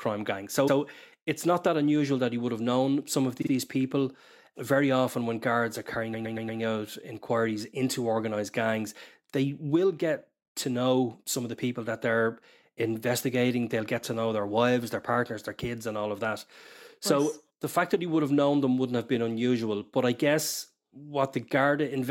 crime gang. So, it's not that unusual that he would have known some of these people. Very often, when guards are carrying out inquiries into organised gangs, they will get to know some of the people that they're investigating. They'll get to know their wives, their partners, their kids, and all of that. So, the fact that he would have known them wouldn't have been unusual. But I guess what the Garda